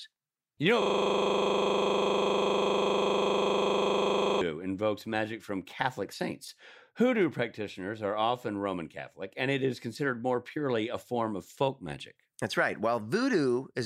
You know, hoodoo invokes magic from Catholic saints. Hoodoo practitioners are often Roman Catholic, and it is considered more purely a form of folk magic. That's right. While voodoo is